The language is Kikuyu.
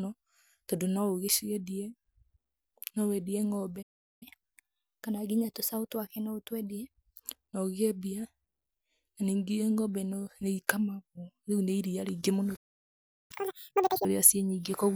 tondũ no ũgĩciendie, no wendie ng'ombe, kana nginya tũcaũ twake, no ũtwendie na ũgĩe mbia. Na ningĩ ng'ombe no nĩ ikamagwo. Rĩu nĩ iria rĩingĩ mũno kwanza ng'ombe ta ici ũrĩa ciĩ nyingĩ kwoguo